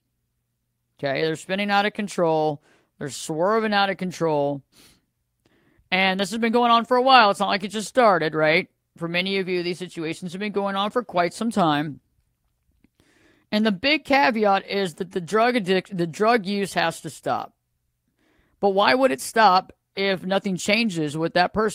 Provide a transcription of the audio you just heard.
Okay, they're spinning out of control, they're swerving out of control. And this has been going on for a while. It's not like it just started, right? For many of you, these situations have been going on for quite some time. And the big caveat is that the drug addict the drug use has to stop. But why would it stop if nothing changes with that person?